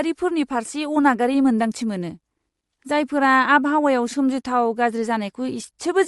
आबादारिफोरनि फारसे अनागारि मोन्दांथि मोनो, जायफोरा आबहावायाव सोमजिथाव गाज्रि जानायखौ इसेबो